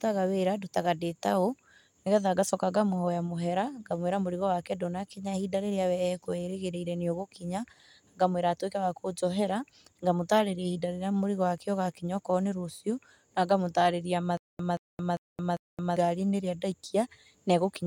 ndutaga wĩra, ndutaga ndĩtaũ, nĩgetha ngacoka ngamũhoya mũhera, ngamwĩra mũrigo wake ndũnakinya ihinda rĩrĩa we ekwĩrĩgĩrĩire nĩũgũkinya, ngamwĩra atuĩke wa kũnjohera, ngamũtarĩria ihinda rĩrĩa mũrigo wake ũgakinya onokorũo nĩ rũciũ, na ngamũtarĩria mathaa, ngarinĩ ĩrĩa ndaikia, na ĩgũkinya